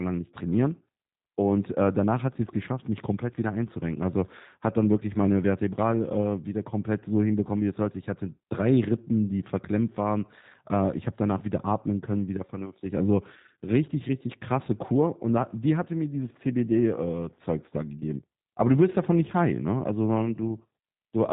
lang nicht trainieren. Und äh, danach hat sie es geschafft, mich komplett wieder einzurenken. Also hat dann wirklich meine Vertebral äh, wieder komplett so hinbekommen, wie es sollte. Ich hatte drei Rippen, die verklemmt waren. Äh, ich habe danach wieder atmen können, wieder vernünftig. Also richtig, richtig krasse Kur. Und da, die hatte mir dieses CBD-Zeugs da gegeben. Aber du wirst davon nicht high, ne? Also, sondern du, du,